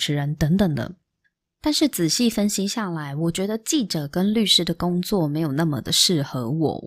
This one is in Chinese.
持人等等的。但是仔细分析下来，我觉得记者跟律师的工作没有那么的适合我，